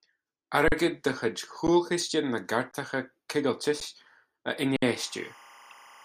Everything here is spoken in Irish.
Airgead de chuid Chúlchiste na gCairteacha Coigiltis a infheistiú.